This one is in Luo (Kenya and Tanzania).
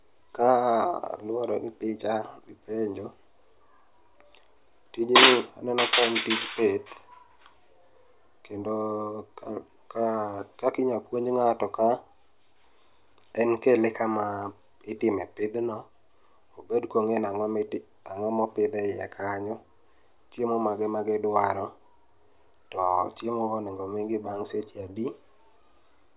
Kaluore gi picha gi penjo, tijni neno ka en tij pith kendo kakinyal puonje ng'ato ka en kele kama itime pidhno obed konge ni ango, ango mopidh eiye kanyo, chiemo mage magidwaro to chiemo go onego omigi bang' seche adi,